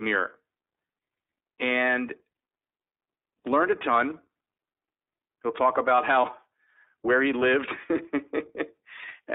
Mirra. And learned a ton. He'll talk about how where he lived